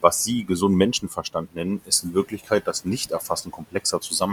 Was Sie gesunden Menschenverstand nennen, ist in Wirklichkeit das Nichterfassen komplexer